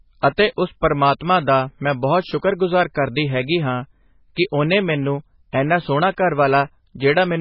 ਅਤੇ ਉਸ ਪ੍ਰਮਾਤਮਾ ਦਾ ਮੈਂ ਬਹੁਤ ਸੁਕਰਗੁਜ਼ਾਰ ਕਰਦੀ ਹੈਗੀ ਹਾਂ ਕਿ ਉਹਨੇ ਮੈਨੂੰ ਐਨਾ ਸੋਹਣਾ ਘਰਵਾਲਾ ਜਿਹੜਾ